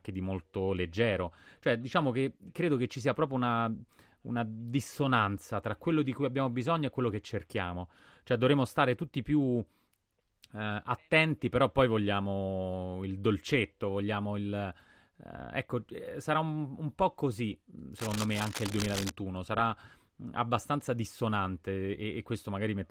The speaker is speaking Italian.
anche di molto leggero. Cioè, diciamo che credo che ci sia proprio una una dissonanza tra quello di cui abbiamo bisogno e quello che cerchiamo. Cioè dovremmo stare tutti più eh, attenti, però poi vogliamo il dolcetto, vogliamo il, eh, ecco, eh, sarà un, un po' così, secondo me, anche il 2021. Sarà mm, abbastanza dissonante e, e, questo magari metterà